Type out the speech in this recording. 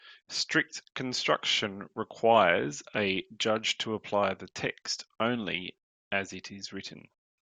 Strict construction requires a judge to apply the text only as it is written.